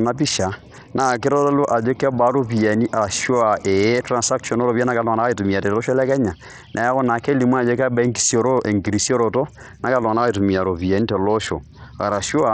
ena pisha naa kitodolu ajo kebaa ropiani ashu a ee transaction o ropiani naagira iltung'anak aitumia tele osho le Kenya, neeku naa kelimu ajo kebaa enkirisioroto nagira iltung'anak aitumia iropiani tele osho. Arashu a